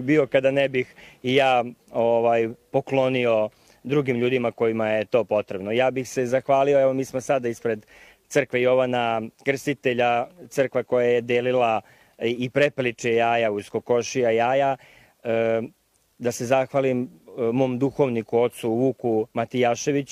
bio kada ne bih i ja ovaj, poklonio drugim ljudima kojima je to potrebno. Ja bih se zahvalio, evo mi smo sada ispred crkve Jovana Krstitelja, crkva koja je delila uh, i prepeliče jaja uz kokošija jaja. E, da se zahvalim e, mom duhovniku, ocu Vuku Matijaševiću,